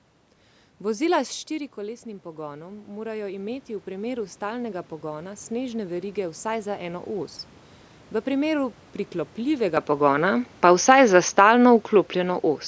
Vozila s štirikolesnim pogonom morajo imeti v primeru stalnega pogona snežne verige vsaj za eno os, v primeru priklopljivega pogona pa vsaj za stalno vklopljeno os.